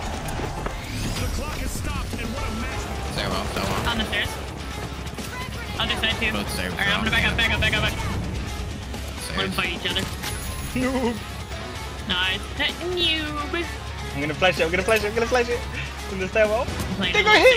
I'm gonna back up, back up, back up, back up. We're gonna fight each other. Noob. Nice. Noob. I'm gonna flash it, I'm gonna flash it, I'm gonna flash it. In the stairwell. They got hit